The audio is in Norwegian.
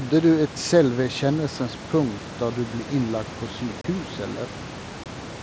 Nådde du et selverkjennelsens punkt da du ble innlagt på sykehus, eller?